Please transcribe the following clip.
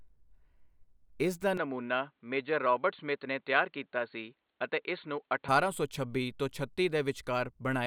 ਇਸ ਦਾ ਨਮੂਨਾ ਮੇਜਰ ਰਾਬਰਟ ਸਮਿਥ ਨੇ ਤਿਆਰ ਕੀਤਾ ਸੀ ਅਤੇ ਇਸ ਨੂੰ ਅਠਾਰਾਂ ਸੌ ਛੱਬੀ ਤੋਂ ਛੱਤੀ ਦੇ ਵਿਚਕਾਰ ਬਣਾਇਆ